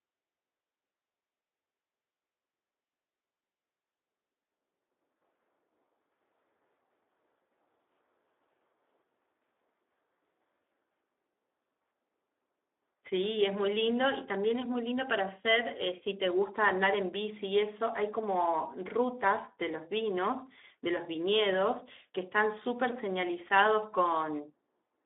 Sí, es muy lindo y también es muy lindo para hacer, eh, si te gusta andar en bici y eso, hay como rutas de los vinos, de los viñedos, que están súper señalizados con,